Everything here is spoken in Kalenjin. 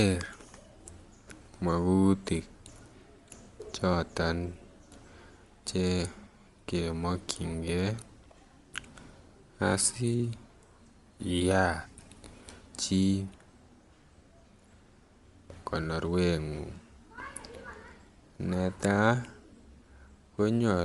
magutik choton Che kemokyinge asi iyat chi konorwengung netai ko